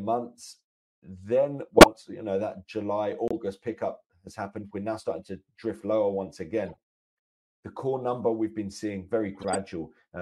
months. Then, once you know that July, August pickup has happened, we're now starting to drift lower once again the core number we've been seeing very gradual, uh,